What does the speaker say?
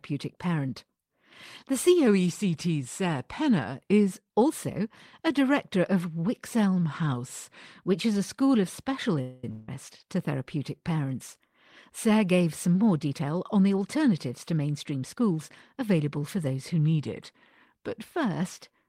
therapeutic parent. The COECT's Sarah Penner is also a director of Wixelm House, which is a school of special interest to therapeutic parents. Sarah gave some more detail on the alternatives to mainstream schools available for those who need it. But first,